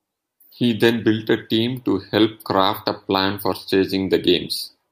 He then built a team to help craft a plan for staging the Games.